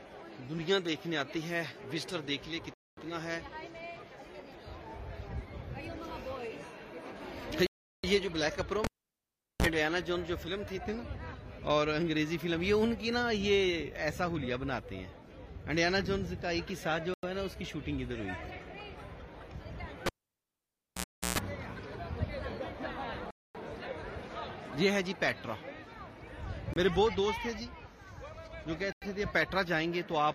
दुनिया देखने आती है विस्टर देख लिए कितना है ये जो ब्लैक कपड़ों इंडियाना जोन जो फिल्म थी थी ना और अंग्रेजी फिल्म ये उनकी ना ये ऐसा हुलिया बनाते हैं इंडियाना जोन का एक ही साथ जो है ना उसकी शूटिंग इधर हुई थी ये है जी पैट्रा मेरे बहुत दोस्त थे जी जो कहते थे पैट्रा जाएंगे तो